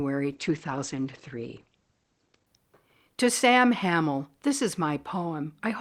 2003. To Sam Hamill, this is my poem. I